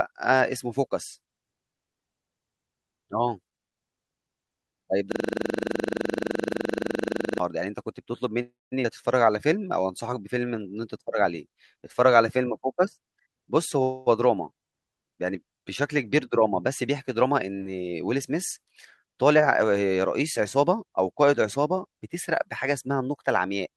لا آه اسمه فوكس اه طيب ده النهارده يعني انت كنت بتطلب مني تتفرج على فيلم او انصحك بفيلم ان انت تتفرج عليه اتفرج على فيلم فوكس بص هو دراما يعني بشكل كبير دراما بس بيحكي دراما ان ويل سميث طالع آه، رئيس عصابه او قائد عصابه بتسرق بحاجه اسمها النقطه العمياء